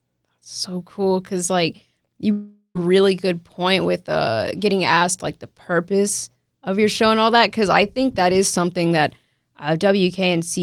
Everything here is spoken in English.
So cool cuz like you really good point with uh getting asked like the purpose of your show and all that cuz I think that is something that uh, WKNC